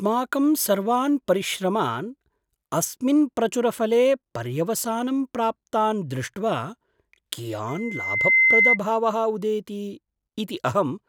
अस्माकं सर्वान् परिश्रमान् अस्मिन् प्रचुरफले पर्यवसानं प्राप्तान् दृष्ट्वा कियान् लाभप्रदभावः उदेति इति अहं